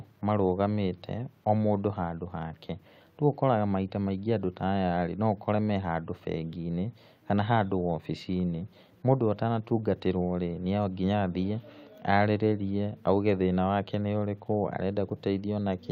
marũgamĩte, o mũndũ handũ hake, rĩu ũkoraga maita maingĩ andũ ta aya, no ũkore me handũ bengi-inĩ kana handũ wobici-inĩ, mũndũ atanatungatĩrwo rĩ no nginya athiĩ arĩrĩrie auge thĩna wake nĩ ũrĩkũ, arenda gũteithio nakĩ,